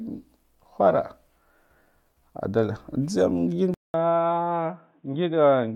in khura adal nzoyam ngiga ngiga